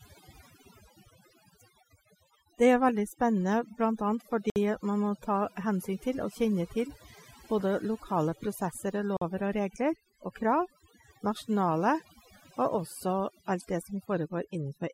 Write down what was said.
Det er veldig spennende, blant annet fordi at man må ta hensyn til og kjenne til både lokale prosesser og lover og regler og krav, nasjonale, og også alt det som foregår innenfor